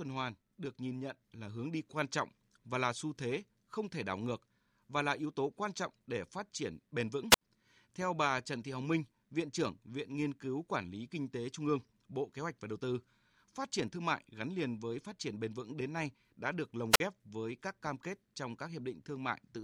tuần hoàn được nhìn nhận là hướng đi quan trọng và là xu thế không thể đảo ngược và là yếu tố quan trọng để phát triển bền vững. Theo bà Trần Thị Hồng Minh, Viện trưởng Viện Nghiên cứu Quản lý Kinh tế Trung ương, Bộ Kế hoạch và Đầu tư, phát triển thương mại gắn liền với phát triển bền vững đến nay đã được lồng ghép với các cam kết trong các hiệp định thương mại tự